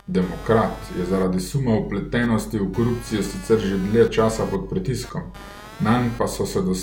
je zaradi suma vpletenosti v korupcijo sicer že dlje časa pod pritiskom, nanj pa so se